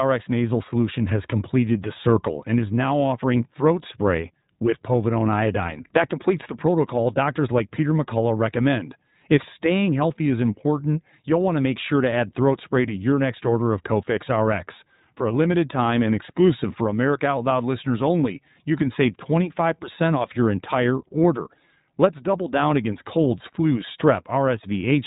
RX nasal solution has completed the circle and is now offering throat spray with povidone iodine. That completes the protocol doctors like Peter McCullough recommend. If staying healthy is important, you'll want to make sure to add throat spray to your next order of Cofix RX. For a limited time and exclusive for America Out Loud listeners only, you can save 25% off your entire order. Let's double down against colds, flus, strep, RSV,